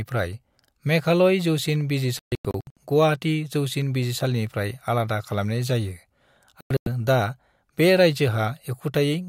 मेघालय जौसिन बिजिरसालिखौ गुवाहाटी जौसिन बिजिरसालिनिफ्राय आलादा खालामनाय जायो आरो दा बे राज्योहा एखुथायै